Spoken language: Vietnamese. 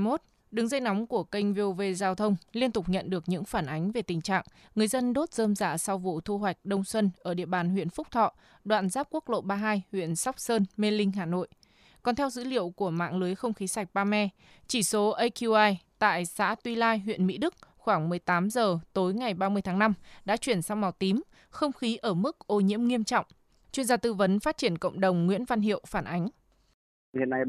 Đường dây nóng của kênh VOV Giao thông liên tục nhận được những phản ánh về tình trạng người dân đốt dơm dạ sau vụ thu hoạch đông xuân ở địa bàn huyện Phúc Thọ, đoạn giáp quốc lộ 32, huyện Sóc Sơn, Mê Linh, Hà Nội. Còn theo dữ liệu của mạng lưới không khí sạch PAME, chỉ số AQI tại xã Tuy Lai, huyện Mỹ Đức khoảng 18 giờ tối ngày 30 tháng 5 đã chuyển sang màu tím, không khí ở mức ô nhiễm nghiêm trọng. Chuyên gia tư vấn phát triển cộng đồng Nguyễn Văn Hiệu phản ánh. Hiện nay